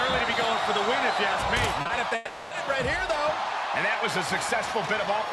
early to be going for the win, if you ask me. Not if they it right here, though. And that was a successful bit of offense